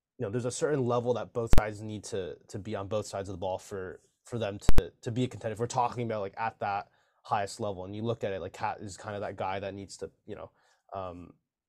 you know, there's a certain level that both sides need to to be on both sides of the ball for for them to to be a contender. If we're talking about like at that highest level, and you look at it, like KAT is kind of that guy that needs to, you know, um,